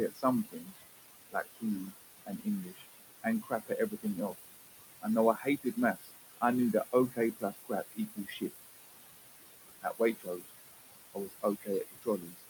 at some things, like PE and English, and crap at everything else. I know I hated maths I knew that OK plus crap equals shit. At Waitrose, I was OK at the trolleys,